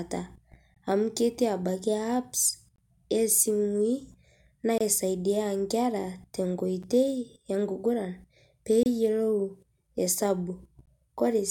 amu ketii abakii apps e simuii naisaidia nkerra te nkoitei enkuguraan pee iyeloou esabu. Kore